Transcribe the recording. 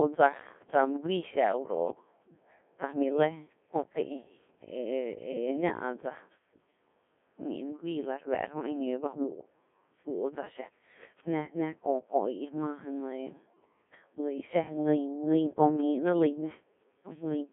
dsa mú guii xa o ta jmí’ lɇ kö té’n e nⱥⱥ’ dsa ñí’ my guiiilⱥ re fⱥⱥ’ra jönɇ jná, jná kö í’ jmⱥⱥ nɇɇ ly i’ xa ngyn kö mii ‘néé’ lýn jná, ngyn